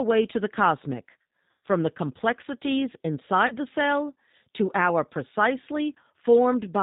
way to the cosmic, from the complexities inside the cell to our precisely formed